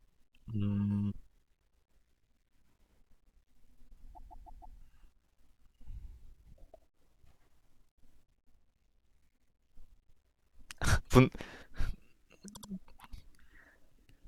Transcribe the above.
음, 분,